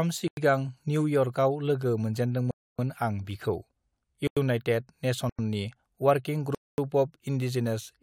सिगां निउ इयर्कआव लोगो मोनजेनदोंमोन आं बिखौ इउनाइटेड नेसननि अवारकिं ग्रुप अब इन्दिजेनास